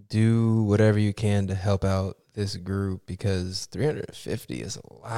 do whatever you can to help out this group because 350 is a